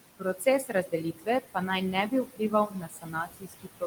Proces razdelitve pa naj ne bi vplival na sanacijski program.